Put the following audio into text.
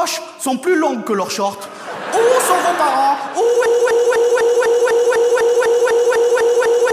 poches sont plus longues que leurs shorts. Où sont vos parents Où